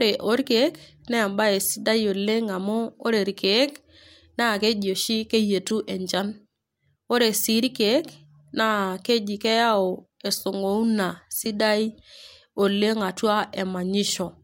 olkeek naa embae sidai oleng' amu ore ilkeek naa keji oshi keyietu enchan. Ore sii ilkeek naa keji keyau esing'ouna sidai oleng' atua emanyisho.